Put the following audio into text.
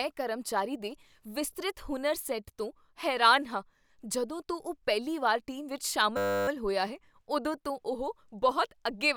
ਕਰਮਚਾਰੀ ਦੇ ਵਿਸਤਰਿਤ ਹੁਨਰ ਸੈੱਟ ਤੋਂ ਹੈਰਾਨ ਹਾਂ ਜਦੋਂ ਤੋਂ ਉਹ ਪਹਿਲੀ ਵਾਰ ਟੀਮ ਵਿੱਚ ਸ਼ਾਮਲ ਹੋਇਆ ਹੈ, ਉਦੋਂ ਤੋਂ ਉਹ ਬਹੁਤ ਅੱਗੇ